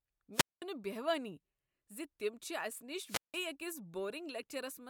مےٚ چھنہٕ بہوانٕے ز تم چھ اسہ نش أکس بورنگ لیکچرس